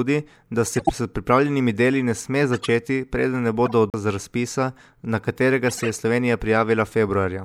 tudi, da se s pripravljalnimi deli ne sme začeti, preden ne bodo z razpisa, na katerega se je Slovenija prijavila februarja.